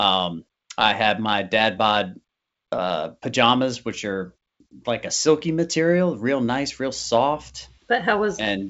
um, I had my dad bod uh, pajamas, which are like a silky material, real nice, real soft. But how was and